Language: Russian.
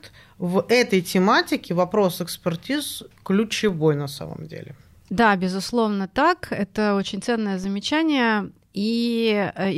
В этой тематике вопрос экспертиз ключевой на самом деле. Да, безусловно, так. Это очень ценное замечание. И э,